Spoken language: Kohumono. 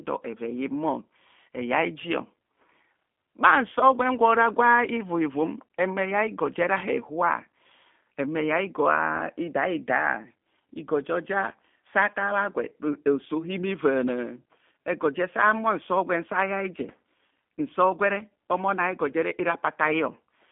eyimo eya jinbhansor gwem gwora gwi uuuu ehumo eyai igor jara ehua ehumo eyai igor jera ehua ehumo eyai igor ida hida, igor joja satar bha roso immivana. egor je sa humo nso gwere mmayaji patai